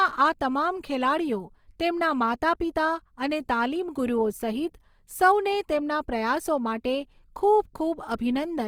આ તમામ ખેલાડીઓ તેમના માતાપિતા અને તાલીમ ગુરૂઓ સહિત સૌને તેમના પ્રયાસો માટે ખૂબ ખૂબ અભિનંદન